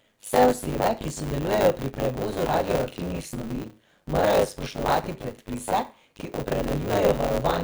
Vse osebe, ki sodelujejo pri prevozu radioaktivnih snovi, morajo spoštovati predpise, ki opredeljujejo varovanje